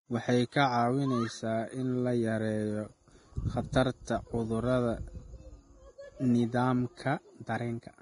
Waxay kaa caawinaysaa in la yareeyo khatarta cudurrada nidaamka dareenka.